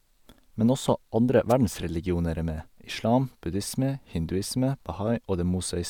Men også andre verdensreligioner er med - islam, buddhisme , hinduisme, bahai og det mosaiske